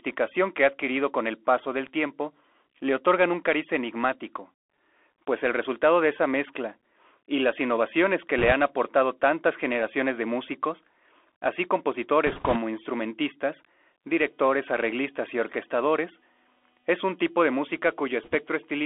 sofisticación que ha adquirido con el paso del tiempo le otorgan un cariz enigmático, pues el resultado de esa mezcla y las innovaciones que le han aportado tantas generaciones de músicos, así compositores como instrumentistas, directores, arreglistas y orquestadores, es un tipo de música cuyo espectro